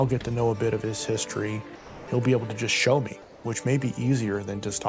get to know a bit of his history. He'll be able to just show me, which may be easier than just